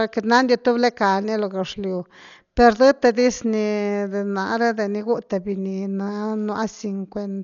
queity nandia tu blecani lo gëxlyw per dete dis ni de ná’re de ni gú th biny na nua cincuenta